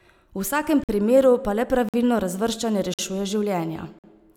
V vsakem primeru pa le pravilno razvrščanje rešuje življenja.